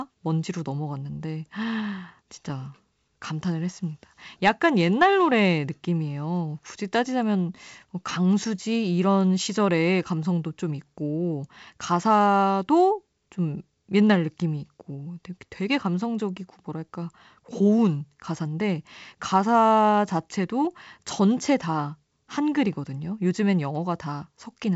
먼지로 넘어갔는데 진짜 감탄을 했습니다. 약간 옛날 노래 느낌이에요. 굳이 따지자면 뭐 강수지 이런 시절의 감성도 좀 있고 가사도 좀 옛날 느낌이 있고 되게, 감성적이고 뭐랄까 고운 가사인데 가사 자체도 전체 다 한글이거든요. 요즘엔 영어가 다 섞이는데